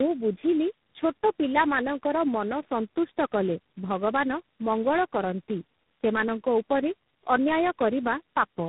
ମୁଁ ବୁଝିଲି, ଛୋଟ ପିଲାମାନଙ୍କର ମନ ସନ୍ତୁଷ୍ଟ କଲେ, ଭଗବାନ ମଙ୍ଗଳ କରନ୍ତି, ସେମାନଙ୍କ ଉପରେ, ଅନ୍ୟାୟ କରିବା ପାପ ।